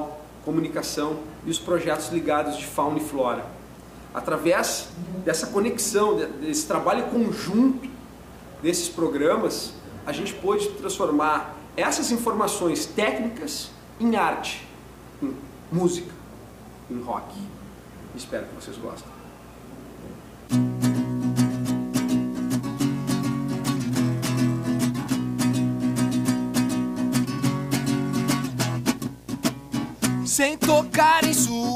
comunicação e os projetos ligados de fauna e flora. Através dessa conexão, desse trabalho conjunto desses programas, a gente pôde transformar essas informações técnicas em arte, em música, em rock. Espero que vocês gostem. Sem tocar em suas